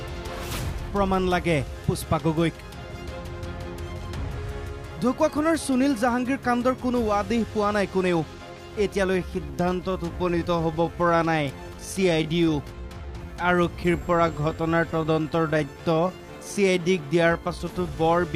প্ৰমাণ লাগে পুষ্পা গগৈক ঢকুৱাখনৰ সুনীল জাহাংগীৰ কাণ্ডৰ কোনো ৱাদেহ পোৱা নাই কোনেও এতিয়ালৈ সিদ্ধান্তত উপনীত হ'ব পৰা নাই চি আই ডিও আৰক্ষীৰ পৰা ঘটনাৰ তদন্তৰ দায়িত্ব চি আই ডিক দিয়াৰ পাছতো বৰ